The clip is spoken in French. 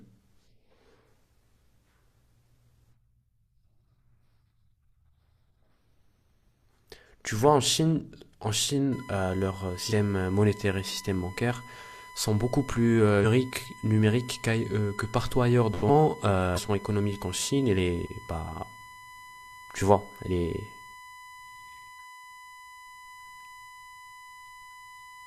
Tu vois, en Chine, en Chine, euh, leur système monétaire et système bancaire sont beaucoup plus euh, numériques, numériques qu'ai- euh, que partout ailleurs dans pourtant, euh, situation économique en Chine, elle est, bah, tu vois, elle est.